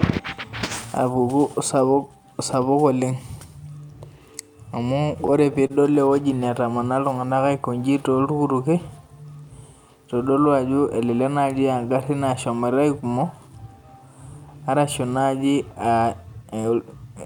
apuku sapuk oleng amu ore pidol ewueji natamana toltuktuki ebaki na ngarin nashomo aikumo arashu naji